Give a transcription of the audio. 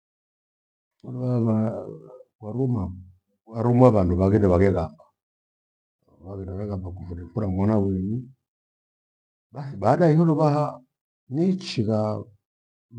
huluhavaa kwaruma, kwaruma vandu vaghire waghe lamba. waghinde weghamba kufundi mfura mwanawenii bathi baada ya hiyo luvaha nichigha